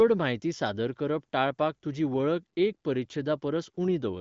म्हायती सादर करप टाळपाक तुजी वळख एक परिच्छेदा परस उणी दवर.